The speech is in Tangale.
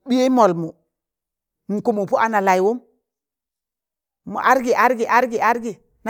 ɓẹye mọlmụ n kụmụg pọ ana laịwụm, mọ adgị adgi, adgị adgi na